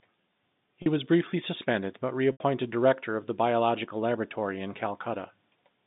He was briefly suspended but reappointed director of the Biological Laboratory in Calcutta.